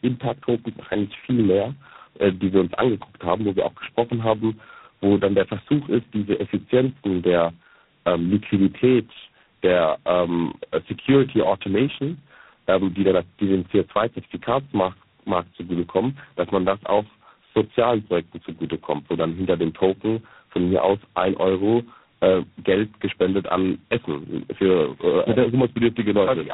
Impact-Tokens, wahrscheinlich viel mehr, äh, die wir uns angeguckt haben, wo wir auch gesprochen haben, wo dann der Versuch ist, diese Effizienzen der ähm, Liquidität, der ähm, Security Automation, ähm, die, der, die dem CO2-Zertifikatsmarkt zugutekommen, dass man das auch sozialen Projekten zugutekommt, wo dann hinter dem Token von mir aus ein Euro äh, Geld gespendet an Essen für äh, das, hungersbedürftige Leute. Was ich